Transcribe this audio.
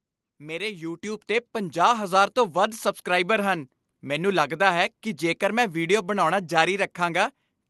ਮੇਰੇ ਯੂਟਿਊਬ 'ਤੇ ਪੰਜਾਹ, ਹਜ਼ਾਰ ਤੋਂ ਵੱਧ ਸਬਸਕ੍ਰਾਈਬਰ ਹਨ ਮੈਨੂੰ ਲੱਗਦਾ ਹੈ ਕੀ ਜੇਕਰ ਮੈਂ ਵੀਡੀਓ ਬਣਾਉਣਾ ਜਾਰੀ ਰੱਖਾਂਗਾ,